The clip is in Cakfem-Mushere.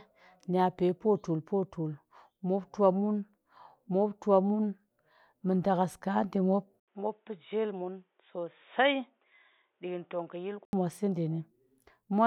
nya pe potul potul mop twa mun mop twa mun mɨ dakas kaɗe mop mop pee njel mun sosai, ɗiikɨn tongkɨyil kumwase ɗee ni.